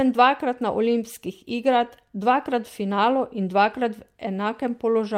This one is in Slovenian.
sem dvakrat na olimpijskih igrah, dvakrat v finalu in dvakrat v enakem položaju.